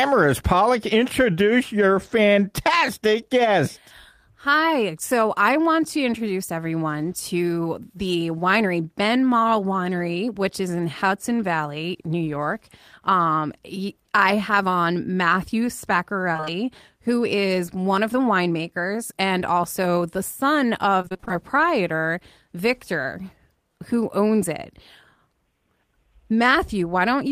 Amaris Pollock, introduce your fantastic guest. Hi. So I want to introduce everyone to the winery, Benmarl Winery, which is in Hudson Valley, New York. Um, I have on Matthew Spaccarelli, who is one of the winemakers and also the son of the proprietor, Victor, who owns it. Matthew, why don't you